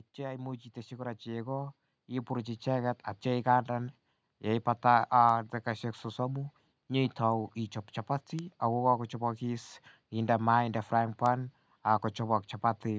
imuch iteshi chego , iburuch aitya ikandan ih , yeibata dakokaishek sosomu inyetau ichab chabati ako kakochabakis inde mayaik, inde frying pan kochabok